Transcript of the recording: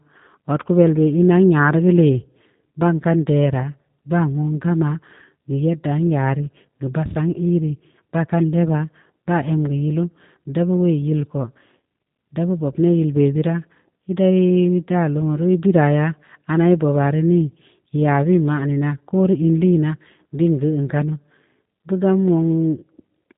ɔe ku bəl ii na'an ya re gue ləa ban kan deara buwun gamma yadda an nyarə gəa basan ii rə bakan ləaba ba gam ii ləu dabuu a yəlko dabuu bub bə bəra dayel da bə bara ana ye bubare ii ya bəən ma mi na'a dan ii le na bəə gue ii n kannu bugan nənn